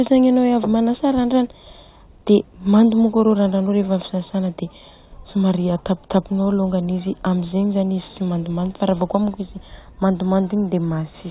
zany anô e avy manasa randrana dia mando moko arô randranô reva avy sasany dia somary atapitapinô lôngany izy amzegny zany izy tsy mandomando, fa ravô kôa moko arô izy mandomando igny dia masiso.